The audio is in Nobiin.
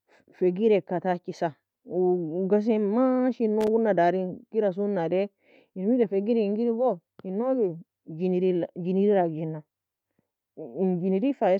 f- fagireka tachisa uu ghasie mashi noge una dari kir asune nalaie, in wida fagir ingir iyg in nogi ginri ginri la agiena in gineri fa